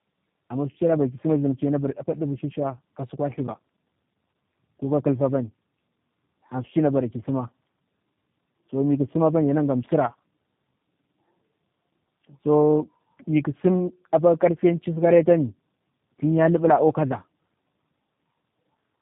amma susum tiyabara ki simmni apaa nɗubi shussha ka sikwar thsiva ko ka khil fa pani ansu tu yana bara i sima. To mikli simaa pari yanagha msira. To mikhi simaa apa karfe chiissuuw than ya lubela kilo kathdja.